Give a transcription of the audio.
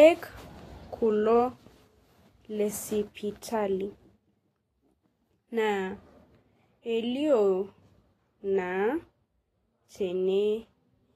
kulo lesipitali naa elioo naa tene